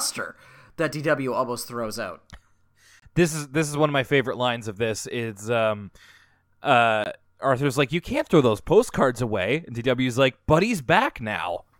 Buster that DW almost throws out. This is this is one of my favorite lines of this. Is um, uh, Arthur's like, you can't throw those postcards away, and DW's like, Buddy's back now.